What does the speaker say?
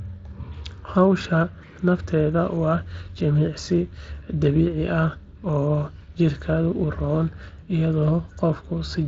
hoshaa nafteda wa jimicsi dabici ah oo jirkada uron iyado qofka sii